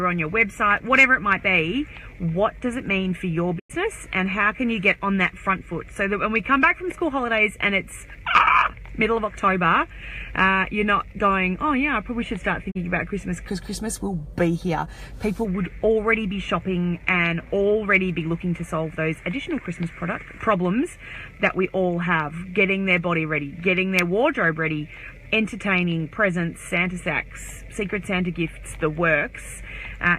or on your website, whatever it might be, what does it mean for your business and how can you get on that front foot so that when we come back from school holidays and it's middle of October, uh, you're not going, oh yeah, I probably should start thinking about Christmas because Christmas will be here. People would already be shopping and already be looking to solve those additional Christmas product problems that we all have. Getting their body ready, getting their wardrobe ready, entertaining presents, Santa sacks, Secret Santa gifts, the works, uh,